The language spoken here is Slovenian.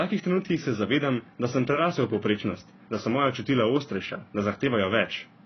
takih trenutkih se zavedam, da sem prerasel povprečnost, da so moja čutila ostrejša, da zahtevajo več!